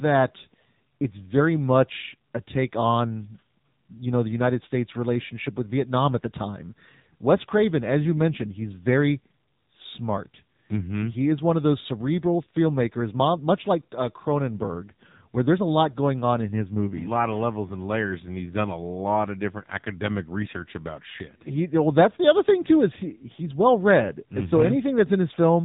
that it's very much a take on you know the United States relationship with Vietnam at the time. Wes Craven, as you mentioned, he's very smart. Mm-hmm. He is one of those cerebral filmmakers, much like uh, Cronenberg, where there's a lot going on in his movies. A lot of levels and layers, and he's done a lot of different academic research about shit. He well, that's the other thing too is he he's well read, mm-hmm. so anything that's in his film,